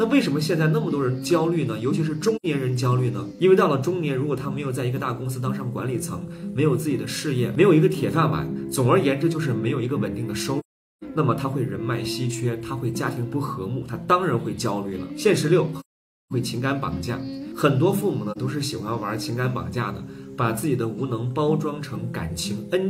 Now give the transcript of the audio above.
为什么现在那么多人焦虑呢？尤其是中年人焦虑呢？因为到了中年，如果他没有在一个大公司当上管理层，没有自己的事业，没有一个铁饭碗，总而言之就是没有一个稳定的收那么他会人脉稀缺，他会家庭不和睦，他当然会焦虑了。现实六，很会情感绑架。很多父母呢，都是喜欢玩情感绑架的，把自己的无能包装成感情恩